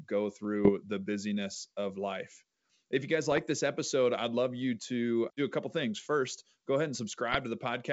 go through the busyness of life. If you guys like this episode, I'd love you to do a couple things. First, go ahead and subscribe to the podcast.